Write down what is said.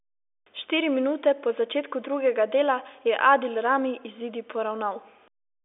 Štiri minute po začetku drugega dela je Adil Rami izidi poravnal.